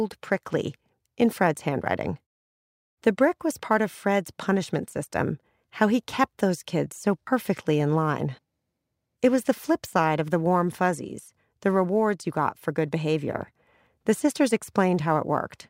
prickly in Fred's handwriting. The brick was part of Fred's punishment system, how he kept those kids so perfectly in line. It was the flip side of the warm fuzzies, the rewards you got for good behavior. The sisters explained how it worked.